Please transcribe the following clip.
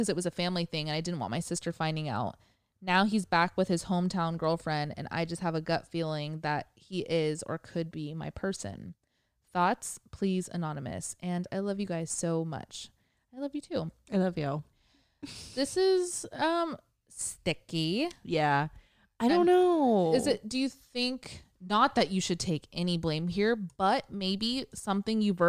it was a family thing and I didn't want my sister finding out. Now he's back with his hometown girlfriend and I just have a gut feeling that he is or could be my person. Thoughts, please anonymous. And I love you guys so much. I love you too. I love you. this is um sticky. Yeah. I don't and know. Is it do you think not that you should take any blame here, but maybe something you